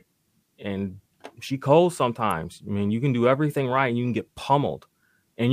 and she colds sometimes. I mean, you can do everything right and you can get pummeled. And